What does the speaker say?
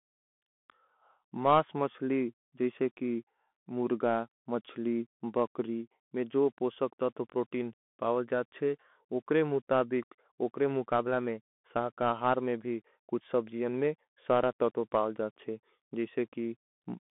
मास मछली, मुर्गा, मछली, बकरी में जो पोशक तत्व। प्रोटीन पावल जाथ छे उक्रे मुकाबला में सहकाहार में भी। कुछ सबजीयन में सारा तत्व पावल जाथ छे जैसे की